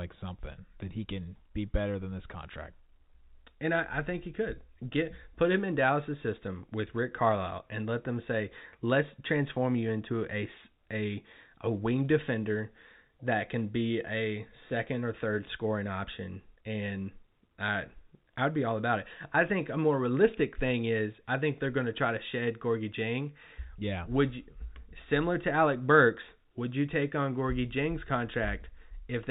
like something that he can be better than this contract. And I, I think he could get put him in Dallas's system with Rick Carlisle and let them say, let's transform you into a a a wing defender that can be a second or third scoring option. And I I'd be all about it. I think a more realistic thing is I think they're going to try to shed Gorgui Dieng. Yeah. Would you, similar to Alec Burks? Would you take on Gorgui Dieng's contract if